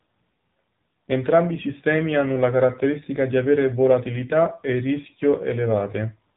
Entrambi i sistemi hanno la caratteristica di avere volatilità e rischio elevate.